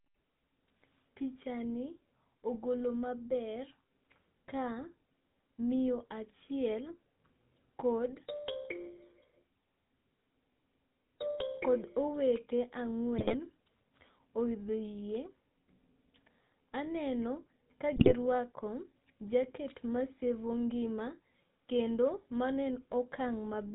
Pichani ogolo maber ka miyo achiel kod owete ang'wen ohidho yie. Aneno ka girwako jacket masevo ngima kendo mano en okang'